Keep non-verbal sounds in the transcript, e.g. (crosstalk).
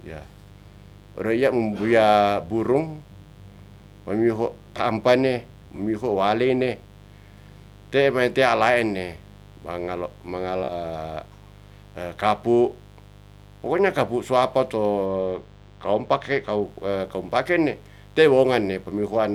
Ya' ore ya' mbuya burung mamiho tampane, mamiho waleyne, te'e te'a laene mangalo, mangala (hesitation) kapu, pokokya kapu soapa to kaompak he kau, kau mpakeni te wongan ne pemihoan